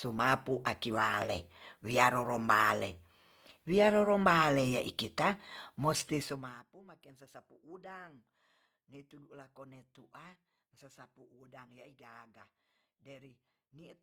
sumapu akilale wiyarorom bale, wiyarorom bale ikita musti somapu maken sesepu udang ne tu lakoni tu a sesapu udang ya'i gaga dari ni